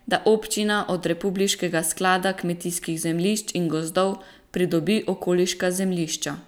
da občina od republiškega sklada kmetijskih zemljišč in gozdov pridobi okoliška zemljišča.